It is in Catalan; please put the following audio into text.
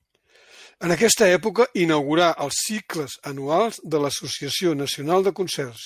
En aquesta època inaugurà els cicles anuals de l'Associació Nacional de Concerts.